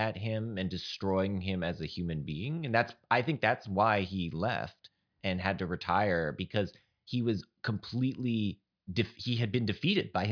at him and destroying him as a human being and that's I think that's why he left and had to retire because he was completely def- he had been defeated by